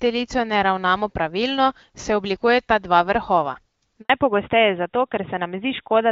ne ravnamo pravilno, se oblikujeta dva vrhova, najpogosteje zato, ker se nam zdi škoda,